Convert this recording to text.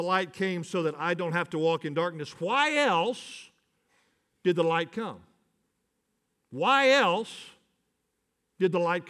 light came so that I don't have to walk in darkness. Why else did the light come. Why else did the light